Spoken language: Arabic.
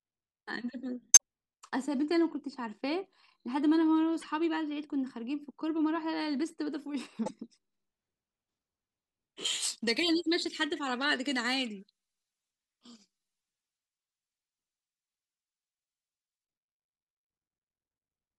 أنا- اصل البيض ده انا ما كنتش عارفاه لحد ما انا وانا واصحابي بعد العيد كنا خارجين في الكوربه ما اروح ألاقي لبست بيضه في وشي ده كده الناس ماشيه تحدف على بعض كده عادي